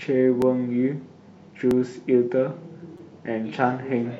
Chay Weng Yew Jules Itier and Chan Heng